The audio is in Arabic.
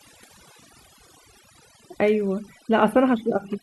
ايوه لا اصل انا هشرح اصل